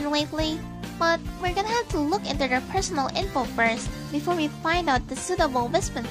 in lately, but we're gonna have to look into their personal info first before we find out the suitable Wispon